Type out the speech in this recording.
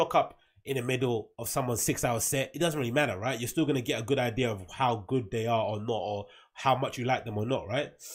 rock up in the middle of someone's six hour set, it doesn't really matter, right? You're still gonna get a good idea of how good they are or not, or how much you like them or not, right?